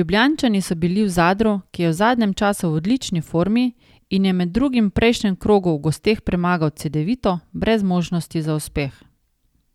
Ljubljančani so bili v Zadru, ki je v zadnjem času v odlični formi in je med drugim v prejšnjem krogu v gosteh premagal Cedevito, brez možnosti za uspeh.